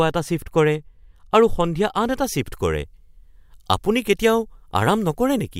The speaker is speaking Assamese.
এটা শ্বিফ্ট কৰে আৰু সন্ধিয়া আন এটা শ্বিফ্ট কৰে! আপুনি কেতিয়াও আৰাম নকৰে নেকি?